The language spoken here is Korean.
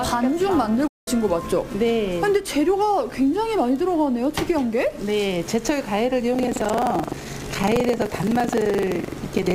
반죽 만들고 계신 거 맞죠? 네. 아, 근데 재료가 굉장히 많이 들어가네요, 특이한 게. 네, 제철 과일을 이용해서 과일에서 단맛을 이렇게